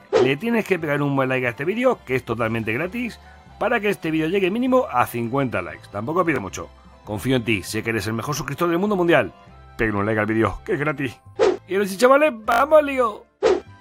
Le tienes que pegar un buen like a este vídeo, que es totalmente gratis, para que este vídeo llegue mínimo a 50 likes. Tampoco pido mucho. Confío en ti, sé que eres el mejor suscriptor del mundo mundial. Pega un like al vídeo, que es gratis. Y ahora sí, chavales, ¡vamos, lío!